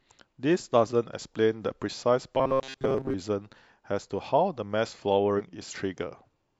this doesn't explain the precise biological reason as to how the mass flowering is triggered